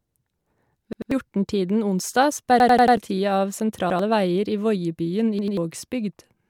Ved 14 tiden onsdag sperret politiet av sentrale veier i Voiebyen i Vågsbygd.